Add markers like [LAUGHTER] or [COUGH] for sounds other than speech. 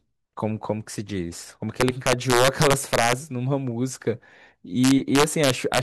como, como que se diz? Como que ele encadeou [LAUGHS] aquelas frases numa música. E, e assim, acho, acho